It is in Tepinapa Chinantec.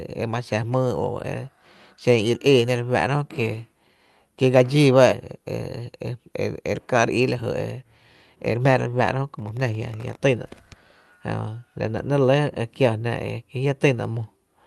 e ma xa jmýý o xen i re éé jná re fáá’ra jö kie ga dxíí b e e e re káá’ re ii la jy e re jmⱥⱥra re fáá’ra, como jná e jia’ týna jää la nɇ ‘néé’ re lɇ e kiaa jná kí jia’ týna mó.